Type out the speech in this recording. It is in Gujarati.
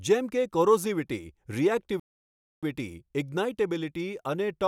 જેમ કે કોરોસીવીટી, રિએક્ટિવિટી, ઇંગ્નાઇટેબીલીટી અને